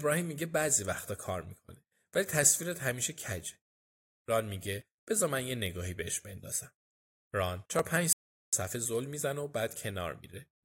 ابراهیم میگه بعضی وقتا کار میکنه ولی تصویرت همیشه کجه ران میگه بذار من یه نگاهی بهش بندازم ران چهار پنج صفحه زل میزنه و بعد کنار میره